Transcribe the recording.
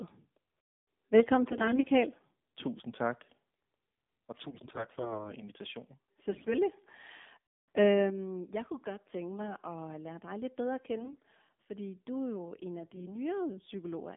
Velkommen til dig, Michael. Tusind tak. Og tusind tak for invitationen. Selvfølgelig. Øhm, jeg kunne godt tænke mig at lære dig lidt bedre at kende, fordi du er jo en af de nyere psykologer